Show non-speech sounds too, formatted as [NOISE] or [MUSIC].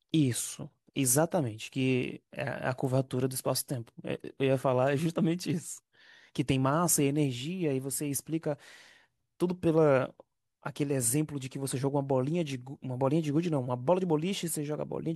Isso, exatamente, que é a curvatura do espaço-tempo. É, Eu ia falar [LAUGHS] justamente isso. Que tem massa e energia, e você explica tudo pela aquele exemplo de que você joga uma bolinha de gu- uma bolinha de gude, não, uma bola de boliche, você joga a bolinha